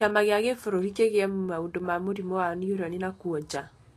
Kĩama kĩa gĩburũri kĩgie maundũ ma Mũrimũ wa neuroni na kuonja.